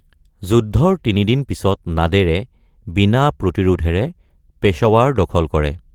যুদ্ধৰ তিনিদিন পিছত নাদেৰে বিনা প্ৰতিৰোধেৰে পেশ্বৱাৰ দখল কৰে।